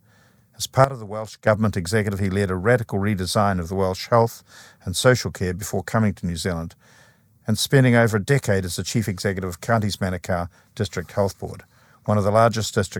As part of the Welsh Government executive, he led a radical redesign of the Welsh health and social care before coming to New Zealand and spending over a decade as the chief executive of Counties Manukau District Health Board, one of the largest district